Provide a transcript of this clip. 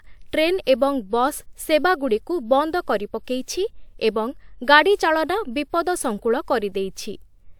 Train ଏବଂ bus ସେବାଗୁଡ଼ିକୁ ବନ୍ଦ କରି ପକେଇଛି ଏବଂ ଗାଡ଼ି ଚାଳନା ବିପଦଶଙ୍କୁଳ କରିଦେଇଛି ।